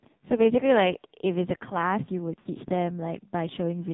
so basically like if it's a class you would teach them like by showing